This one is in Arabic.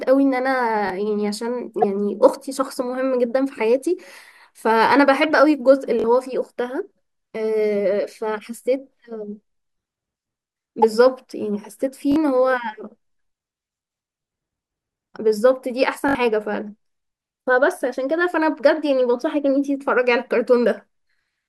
قوي ان انا يعني عشان يعني اختي شخص مهم جدا في حياتي فانا بحب قوي الجزء اللي هو فيه اختها آه، فحسيت بالظبط يعني حسيت فيه ان هو بالظبط دي احسن حاجة فعلا فبس عشان كده فانا بجد يعني بنصحك ان انتي تتفرجي على الكرتون ده